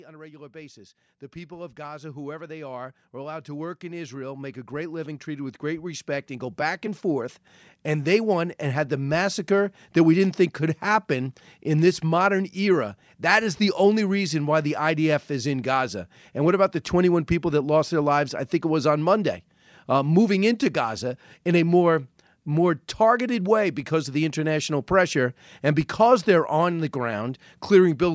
on a regular basis. The people of Gaza, whoever they are, were allowed to work in Israel, make a great living, treated with great respect, and go back and forth. And they won and had the massacre that we didn't think could happen in this modern era. That is the only reason why the IDF is in Gaza. And what about the 21 people that lost their lives? I think it was on Monday, uh, moving into Gaza in a more more targeted way because of the international pressure and because they're on the ground clearing building